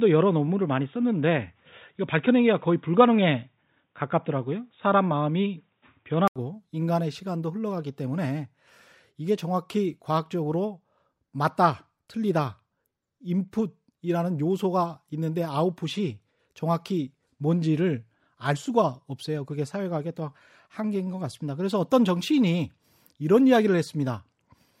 여러 논문을 많이 썼는데 이거 밝혀내기가 거의 불가능에 가깝더라고요. 사람 마음이 변하고 인간의 시간도 흘러가기 때문에 이게 정확히 과학적으로 맞다, 틀리다, 인풋이라는 요소가 있는데 아웃풋이 정확히 뭔지를 알 수가 없어요. 그게 사회과학의 또 한계인 것 같습니다. 그래서 어떤 정치인이 이런 이야기를 했습니다.